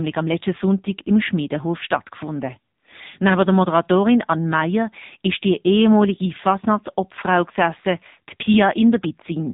nämlich am letzten Sonntag im Schmiedenhof stattgefunden. Neben der Moderatorin Ann Meyer ist die ehemalige Fasnachtsopfrau gesessen, die Pia in der Bizin.